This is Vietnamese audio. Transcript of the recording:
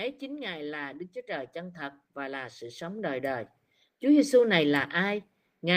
Ấy chính Ngài là Đức Chúa Trời chân thật và là sự sống đời đời. Chúa Giêsu này là ai? Ngài